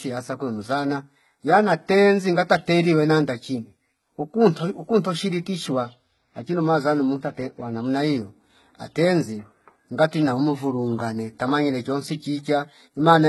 siasa kwemuzana yana tenzi ngata teri wenanda chimi ukuntuyu ukuntu shirikishwa achino mazana mumunta te wa namna hio atenzi ngati naumulu vulungane kamaine chonsi chichya imano